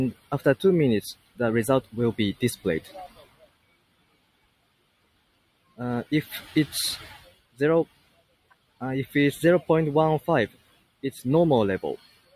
after 2 minutes the result will be displayed. Uh, if it's 0 uh, if it's 0.15 it's normal level.